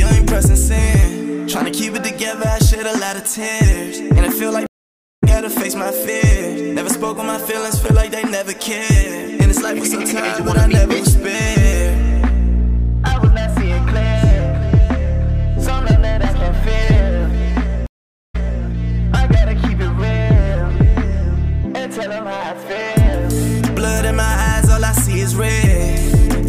young ain't pressing sin. Trying to keep it together, I shed a lot of tears. And I feel like gotta face my fears. Never spoke on my feelings, feel like they never cared. And it's like we're so tired, but I never was blood in my eyes, all I see is red.